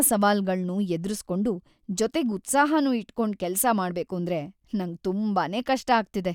ಸವಾಲ್‌ಗಳ್ನೂ ಎದ್ರುಸ್ಕೊಂಡು, ಜೊತೆಗ್ ಉತ್ಸಾಹನೂ ಇಟ್ಕೊಂಡ್‌ ಕೆಲ್ಸ ಮಾಡ್ಬೇಕೂಂದ್ರೆ ನಂಗ್‌ ತುಂಬಾನೇ ಕಷ್ಟ ಅಗ್ತಿದೆ.